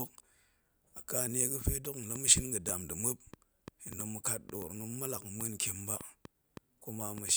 hok, aka nie ga̱fe dok la ma̱shin ga̱nian nda̱ muop ɗin tong makat ɗoor din tong ma̱ mallak muen ntiem ba, kuma